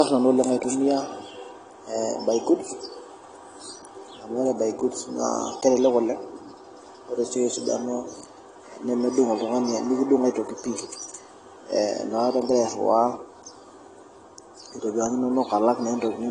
nanu oleng aitumiya buy goods amu ore buy goods naa kelelek oleng ,ore sii enkae sidano naa mikidung aitoki pi inakata ingira airiwaa alak naa entoki